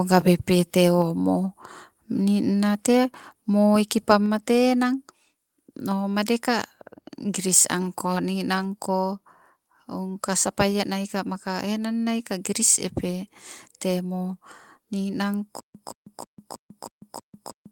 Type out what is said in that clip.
gawepe, tee o moo. Ninna tee moo ikipamma enang o madeka giris angko ninangko, ka sapaianai ka maka enan nai giris epe tee moo ninanko